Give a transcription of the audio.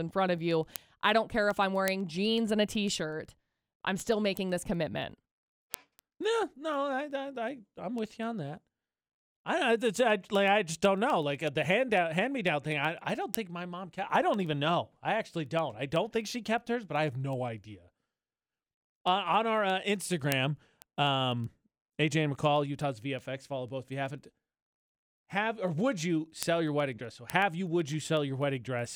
in front of you. I don't care if I'm wearing jeans and a t-shirt. I'm still making this commitment. No, no, I, I, I am with you on that. I, I, like, I just don't know. Like uh, the hand down, hand me down thing. I, I don't think my mom kept. I don't even know. I actually don't. I don't think she kept hers, but I have no idea. Uh, on our uh, Instagram, um, AJ and McCall, Utah's VFX, follow both if you haven't. Have or would you sell your wedding dress? So have you, would you sell your wedding dress?